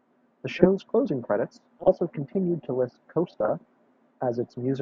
The show's closing credits also continued to list Costa as its Musical